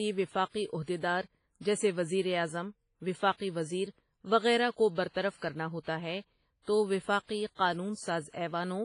وفاقی عہدیدار جیسے وزیر اعظم، وفاقی وزیر، وغیرہ کو برطرف کرنا ہوتا ہے تو وفاقی قانون ساز ایوانوں